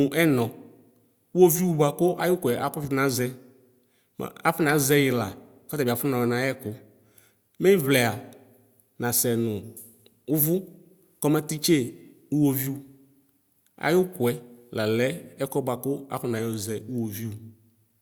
ɛnɔ ʋwoviʋ bʋakʋ ayʋkʋɛ akʋtʋ nazɛ m akɔ nazɛyila kɔtabi afɔnɔ nayɛkʋ mixlɛa nasɛnʋ ʋvʋ kɔmati tse ʋwoviʋ ayʋkʋɛ lalɛ ɛkʋɛ bʋakʋ afɔnayɔ zɛ ʋwoviʋ.